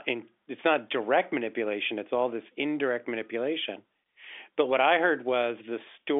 in, it's not direct manipulation, it's all this indirect manipulation. But what I heard was the story